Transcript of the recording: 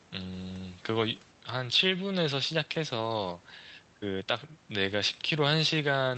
음, 그거 이- 한 7분에서 시작해서, 그, 딱 내가 10km 1시간을